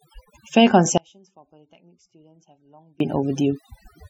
fare concessions been overdue